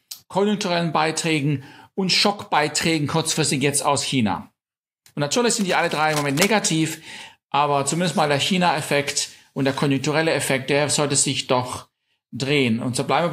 konjunkturellen Beiträgen und Schockbeiträgen kurzfristig jetzt aus China. Und natürlich sind die alle drei im Moment negativ, aber zumindest mal der China-Effekt und der konjunkturelle Effekt, der sollte sich doch drehen. Und so bleiben wir